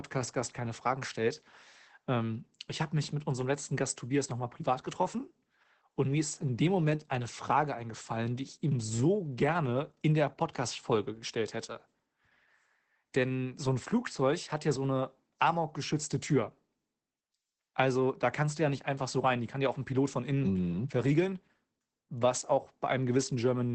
Podcast-Gast keine Fragen stellt. Ähm, ich habe mich mit unserem letzten Gast Tobias nochmal privat getroffen. Und mir ist in dem Moment eine Frage eingefallen, die ich ihm so gerne in der Podcast-Folge gestellt hätte. Denn so ein Flugzeug hat ja so eine Amok-geschützte Tür. Also da kannst du ja nicht einfach so rein. Die kann ja auch ein Pilot von innen mhm. verriegeln was auch bei einem gewissen German